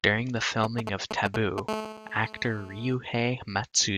During the filming of "Taboo", actor Ryuhei Matsuda